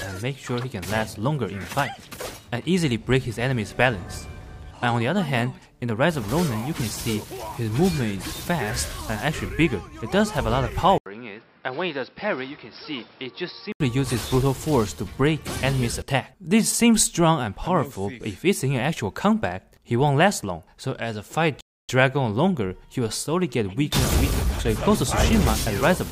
and make sure he can last longer in the fight, and easily break his enemy's balance. And on the other hand, in the Rise of Ronin, you can see his movement is fast and actually bigger. It does have a lot of power in it, and when he does parry, you can see it just simply uses brutal force to break enemy's attack. This seems strong and powerful, but if it's in an actual combat, he won't last long, so as the fight drag on longer, he will slowly get weaker and weaker. So if both of Tsushima and Rise of